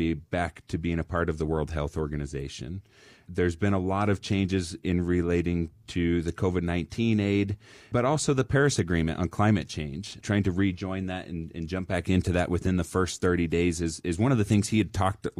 be back to being a part of the World Health Organization. There's been a lot of changes in relating to the COVID 19 aid, but also the Paris Agreement on climate change. Trying to rejoin that and, and jump back into that within the first 30 days is, is one of the things he had talked